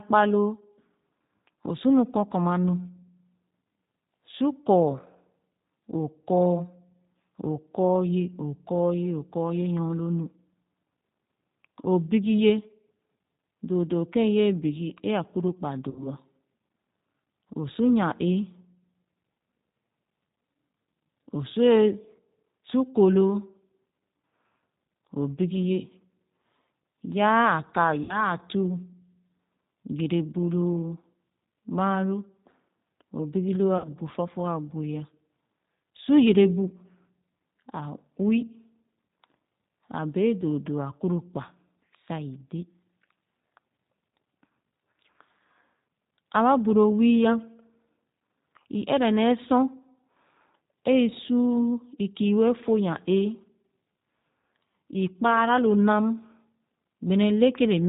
a kpa loo o sor nu kɔ o kɔn-ma su kɔ o kɔ o kɔ ye o kɔ ye nyo lo nu o bigi ye doo doo kèn i ye bigi e akpuki kpa doo ah o su nyan-e’e o sua su ko loo a bigi ye yaa aka a fuu yere bu loo maaloo o bigi lo abuɛ̄ fufu abuɛ su yere bu a uwi a bèè doo doo akpumukpa sa i de aba bu lo wii ah i ɛrɛ nee sor ē i suu i kii wɛɛ fo yan-ee i kpara lu nam gbene le kere